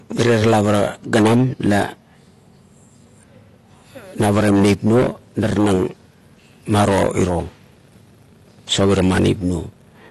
Mirie na lap ganam, navarung neip nuo, naranang maro iro sop irama neip nuo